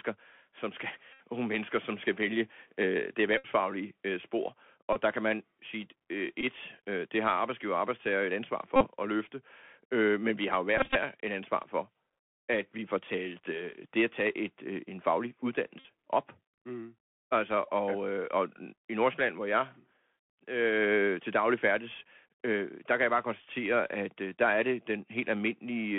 som skal, unge mennesker, som skal vælge øh, det erhvervsfaglige øh, spor, og der kan man sige, øh, et, øh, det har arbejdsgiver og arbejdstager et ansvar for at løfte, øh, men vi har jo hver sær et ansvar for, at vi får talt øh, det at tage et, øh, en faglig uddannelse op. Mm. Altså, og, ja. øh, og i Nordsjælland, hvor jeg øh, til daglig færdes, øh, der kan jeg bare konstatere, at øh, der er det den helt almindelige,